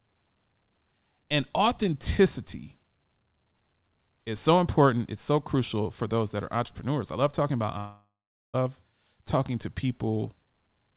And authenticity is so important. It's so crucial for those that are entrepreneurs. I love talking about love talking to people.